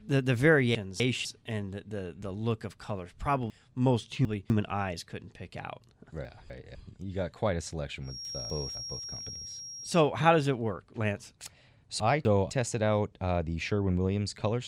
the, the variations and the, the, the look of colors probably most human eyes couldn't pick out. Right, yeah you got quite a selection with both uh, both companies. So how does it work, Lance? So I tested out uh, the Sherwin Williams Color